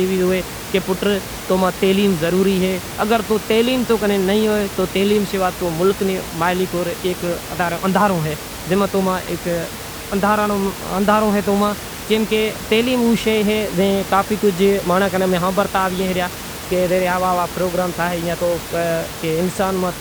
تو پٹ تعلیم ضروری اے اگر تعلیم توں کن نہیں ہوئے تو توں اندہارو اے۔ کوئی